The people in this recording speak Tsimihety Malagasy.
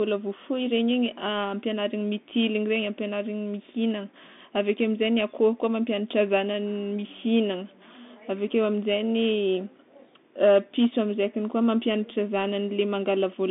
mbola vao foy regny igny, ampiagnariny mitiligny regny ampiagnariny mihignana, aveke amizay ny akoho koa mampiagnatra zanany mihignana, aveke amizay piso amizay igny koa mampiagnatra zanany le mangala